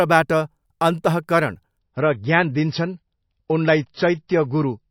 भित्रबाट अन्तःकरण र ज्ञान दिन्छन् उनलाई चैत्य गुरु